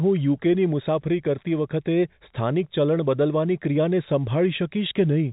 હું યુ.કે.ની મુસાફરી કરતી વખતે સ્થાનિક ચલણ બદલવાની ક્રિયાને સંભાળી શકીશ કે નહીં.